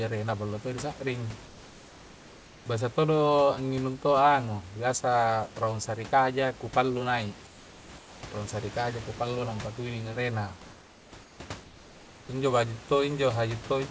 jari annabai to' disa'ring biasa todo anginung toa anu biasa raung sarikaja ku pallu nai' raung sarikaja ku pallu nampa kunginung erena. injo baji'to injo haji'to injo